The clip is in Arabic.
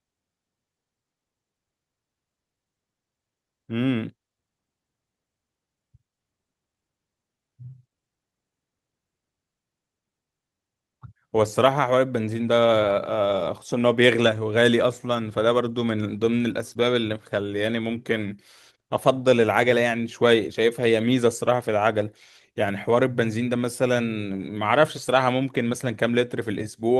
امم هو الصراحة حوار البنزين ده آه، خصوصا ان هو بيغلى وغالي اصلا فده برضو من ضمن الاسباب اللي مخلياني ممكن افضل العجلة يعني شوية شايفها هي ميزة الصراحة في العجل يعني حوار البنزين ده مثلا معرفش الصراحة ممكن مثلا كام لتر في الاسبوع